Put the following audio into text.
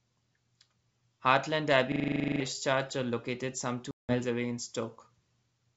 Hartland Abbey parish church are located some two miles away in Stoke.